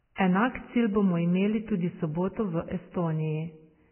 Enak cilj bomo imeli tudi soboto v Estoniji.